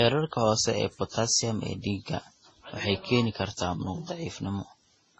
Heerarka hoose ee potassium ee dhiiga (hypokalemiha) waxay keeni kartaa muruq daciifnimo,